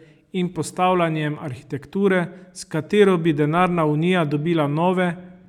in postavljanjem arhitekture, s katero bi denarna unija dobila nove,